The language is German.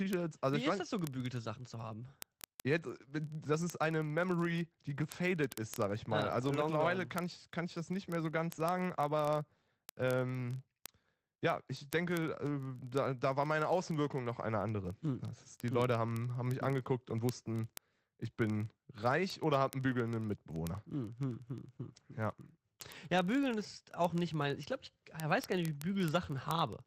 T-Shirts. Also Wie ich ist das so, gebügelte Sachen zu haben? Jetzt, das ist eine Memory, die gefadet ist, sag ich mal. Ja, also long mittlerweile long. Kann, ich, kann ich das nicht mehr so ganz sagen, aber ähm, ja, ich denke, äh, da, da, war meine Außenwirkung noch eine andere. Hm. Ist, die hm. Leute haben, haben mich angeguckt und wussten, ich bin reich oder habe einen bügelnden Mitbewohner. Hm, hm, hm, hm, ja. Ja, bügeln ist auch nicht meine. Ich glaube, ich weiß gar nicht, wie ich Bügelsachen habe.